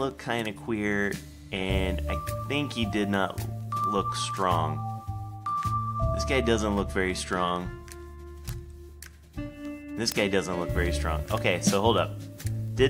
look kind of queer, and I think he did not look strong. This guy doesn't look very strong. This guy doesn't look very strong. Okay, so hold up. Did